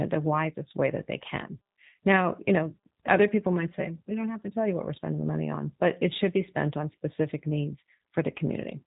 it the wisest way that they can. Now, you know, other people might say we don't have to tell you what we're spending the money on, but it should be spent on specific needs for the community.